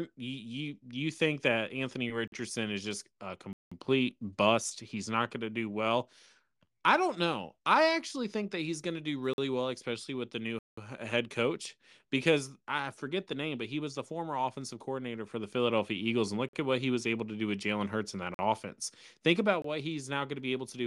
you you think that Anthony Richardson is just a complete bust. He's not going to do well. I don't know. I actually think that he's going to do really well, especially with the new head coach, because I forget the name, but he was the former offensive coordinator for the Philadelphia Eagles. And look at what he was able to do with Jalen Hurts in that offense. Think about what he's now going to be able to do